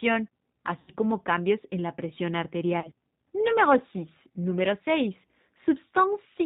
así como cambios en la presión arterial. Número 6. Número 6. Substance